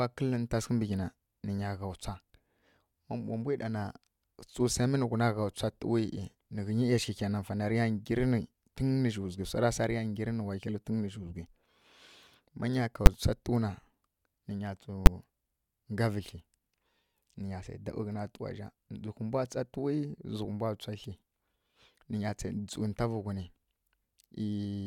kǝ́lǝ́ nta sǝghǝ mbǝ ghyi na nǝ nya ghaw tswa. Wu mbwi ɗana sai mǝ nǝ nuwa gha tswa tǝwi, nǝ ghǝnyi ˈyashighǝ kene fá swarǝ ya ndarǝ nggyirǝ nǝ tun nǝ zhi zughǝ, swara sa rǝ ya nggyirǝ nǝ wahilǝ tun nǝ zhi zughǝ. Má nya kaw tswa tǝwu na nǝ nya rǝ nggavǝ thyi nǝ nya sai ɗaɓǝ ghǝna tǝwa zha zǝhwi mbwa tswa tǝwi zǝhwi mbwa tswa thyi. Nǝ nya tsǝw ntavǝ ghunǝ ˈyi